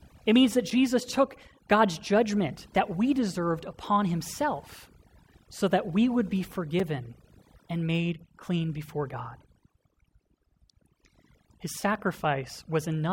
It means that Jesus took God's judgment that we deserved upon himself so that we would be forgiven and made clean before God. His sacrifice was enough